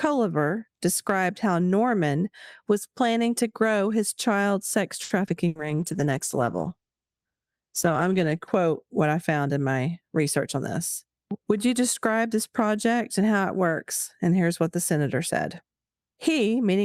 Culver described how Norman was planning to grow his child sex trafficking ring to the next level. So I'm going to quote what I found in my research on this. Would you describe this project and how it works? And here's what the senator said He, meaning